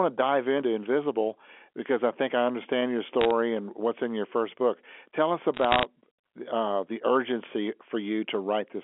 to dive into Invisible because I think I understand your story and what's in your first book. Tell us about uh, the urgency for you to write this